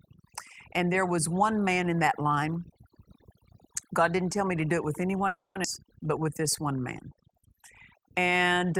And there was one man in that line. God didn't tell me to do it with anyone else, but with this one man. And